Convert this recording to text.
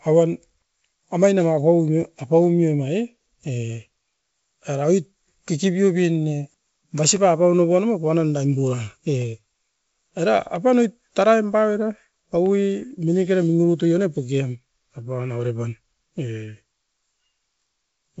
awan amain nanga paumio, apaumio na e. Aira oit kikibiubin ne dasipa pauno puanomo puanom dabuai, e oira apaniot taraim paui avera, awi munikeran munitui ena pukian. Apaun avere pan, oi